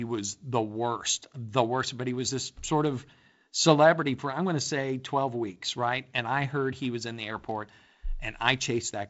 was the worst, the worst. But he was this sort of celebrity for, I'm going to say, 12 weeks, right? And I heard he was in the airport and I chased that